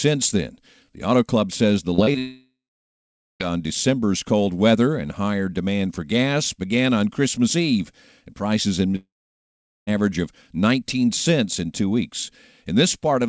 since then. The Auto Club says the latest on December's cold weather and higher demand for gas, began on Christmas Eve, and prices in average of 19 cents in two weeks. In this part of